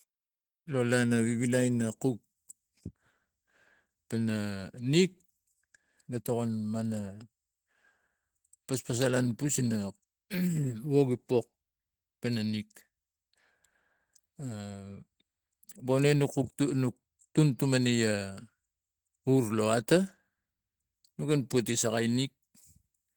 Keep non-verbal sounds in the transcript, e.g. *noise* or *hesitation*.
Lo lana vivilai na kuk pana nik ga tokon mana paspasalan pus ina *noise* woge pok pana nik *hesitation* bolem nuk tumtum mane *hesitation* hur lo ata na gun puti sakai nik